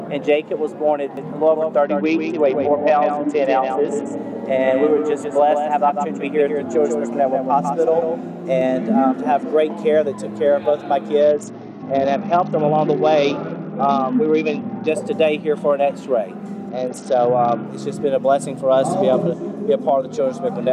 And Jacob was born at a little over 30 weeks. He weighed four pounds and 10 ounces. And we were just blessed to have the opportunity to be here at the Children's Miracle Network Hospital and um, to have great care. They took care of both of my kids and have helped them along the way. Um, we were even just today here for an x ray. And so um, it's just been a blessing for us to be able to be a part of the Children's Medical